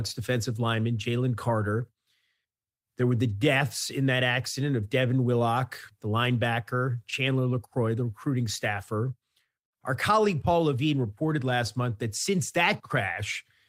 defensive lineman Jalen Carter. There were the deaths in that accident of Devin Willock, the linebacker, Chandler LeCroy, the recruiting staffer. Our colleague Paula Lavigne reported last month that since that crash,